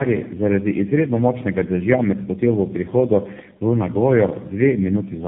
zaradi izredno močnega dežja med potjo v prihodu v Nagojo dve minuti